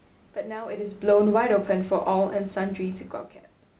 but now it is blown wide open for all and sundry to gawk at